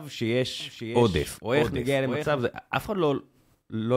שיש עודף? או איך נגיע למצב, זה, אף אחד לא... לא,